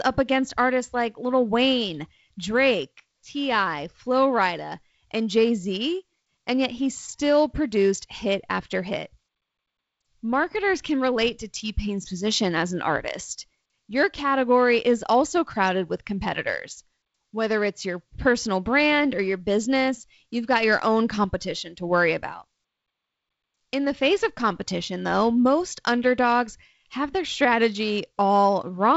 up against artists like Lil Wayne, Drake, T.I., Flo Rida, and Jay Z, and yet he still produced hit after hit. Marketers can relate to T Pain's position as an artist. Your category is also crowded with competitors. Whether it's your personal brand or your business, you've got your own competition to worry about. In the face of competition, though, most underdogs have their strategy all